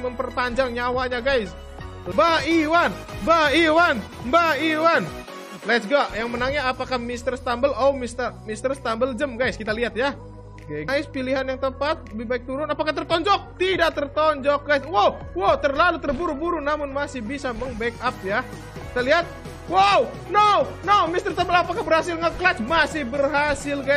memperpanjang nyawanya, guys? Mbak Iwan, Mbak Iwan, Mbak Iwan. Let's go. Yang menangnya apakah Mr. Stumble? Oh, Mr. Mr. Stumble jam, guys. Kita lihat ya. Oke, okay. guys, pilihan yang tepat lebih baik turun. Apakah tertonjok? Tidak tertonjok, guys. Wow, wow, terlalu terburu-buru namun masih bisa meng-backup ya. Kita lihat. Wow, no, no, Mr. Stumble apakah berhasil nge-clutch? Masih berhasil, guys.